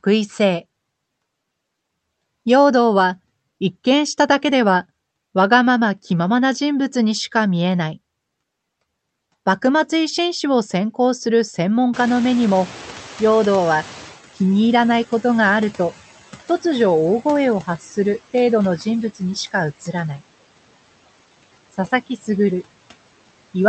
異性。陽道は一見しただけではわがまま気ままな人物にしか見えない。幕末維新史を専攻する専門家の目にも、陽道は気に入らないことがあると、突如大声を発する程度の人物にしか映らない。佐々木卓、岩